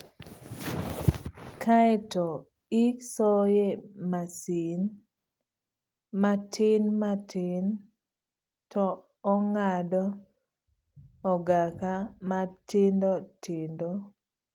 kaeto isoye masin matin matiin to ongh'ado ogada matindo tindo